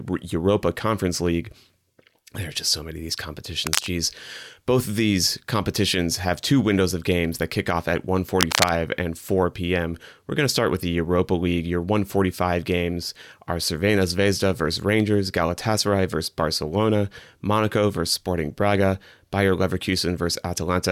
Europa Conference League. There are just so many of these competitions. Geez, both of these competitions have two windows of games that kick off at 1:45 and 4 p.m. We're going to start with the Europa League. Your 1:45 games are Crvena Zvezda versus Rangers, Galatasaray versus Barcelona, Monaco versus Sporting Braga, Bayer Leverkusen versus Atalanta,